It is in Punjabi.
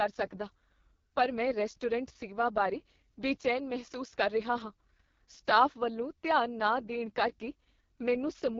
ਕਰ ਸਕਦਾ ਪਰ ਮੈਂ ਰੈਸਟੋਰੈਂਟ ਸੇਵਾ ਬਾਰੇ ਬੇਚੈਨ ਮਹਿਸੂਸ ਕਰ ਰਿਹਾ ਹਾਂ, ਸਟਾਫ਼ ਵੱਲੋਂ ਧਿਆਨ ਨਾ ਦੇਣ ਕਰਕੇ ਮੈਨੂੰ